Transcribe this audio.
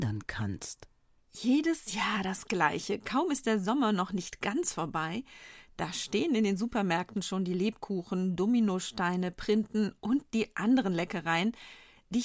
kannst. Jedes Jahr das gleiche. Kaum ist der Sommer noch nicht ganz vorbei, da stehen in den Supermärkten schon die Lebkuchen, Dominosteine, Printen und die anderen Leckereien, die ich